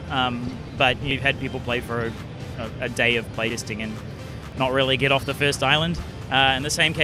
Um, but you we've had people play for a, a day of playtesting and not really get off the first island. Uh, and the same